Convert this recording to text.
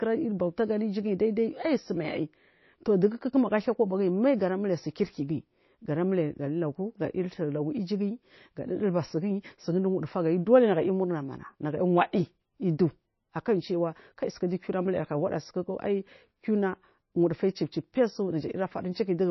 kunda mul bauta anu iju guyi kwa daidai aiyi sumai aiyi dugu kuku magu athal kobo guyi sai gamai gara muhya su kirki guyi gara muhya galulauka gara muliya sujuyi gamuliya suguyi iri suguyi sundu wudufagal ayu dole gay u murna mana waai idu akan chiwa suku du kiuwuna awada sukuku aiy kiuwuna wudufayu chip chu piyasu naja yiri farin chiki dugu